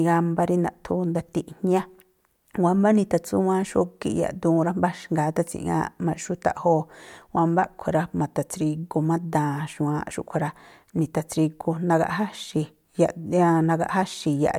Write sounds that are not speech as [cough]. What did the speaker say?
ma̱ꞌnigámbá rí naꞌthúún ndatiꞌjñá. Wámbá nithatsúwáán xógíꞌ yaꞌduun rá, mbáxngaa átha̱tsi̱ꞌŋááꞌ maxútaꞌjoo. Wámbá a̱ꞌkhui̱ rá, ma̱tha̱tsrigu má ndaa xu̱wáánꞌ xúꞌkhui̱ rá, mi̱tha̱tsrigu nagaꞌjáxi̱ yaꞌ [hesitation] nagaꞌjáxi̱ iyaꞌ